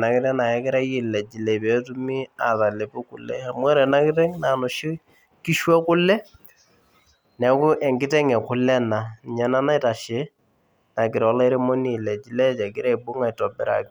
ena kiteng naa kegirae ailejilej petumi atalepu kule amu ore ena kiteng naa inoshi kishu ekule neku enkiteng ekule ena ninye ena naitashe nagira olairemoni ailejilej egira aibung aitobiraki